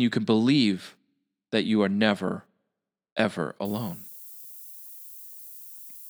you can believe that you are never, ever alone.